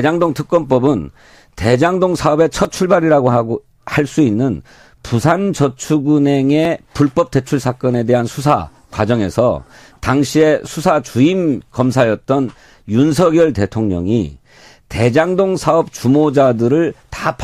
대장동 특검법은 대장동 사업의 첫 출발이라고 하고 할 수 있는 부산저축은행의 불법 대출 사건에 대한 수사 과정에서 당시에 수사 주임 검사였던 윤석열 대통령이 대장동 사업 주모자들을 다